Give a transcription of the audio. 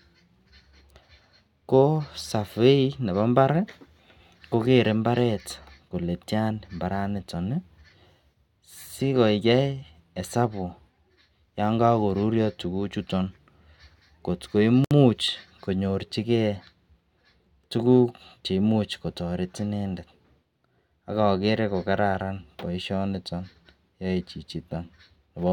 ko survey nebo mbar kokere imbaret kole tian imbaret niton ih sikoyai esapu yaan kokorurio tukuchuton kot koimuch konyorchike tuguk chemakienge akere kokaranan boisiani yae chichiton nebo